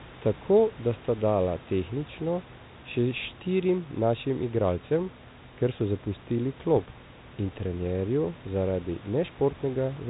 Tako da sta dala tehnično še štirim našim igralcem, ker so zapustili klop, in trenerju zaradi nešportnega